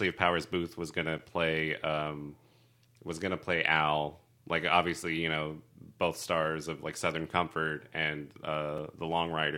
if Powers Boothe was gonna play um, was gonna play Al. Like obviously, you know, both stars of like Southern Comfort and uh, the Long Riders,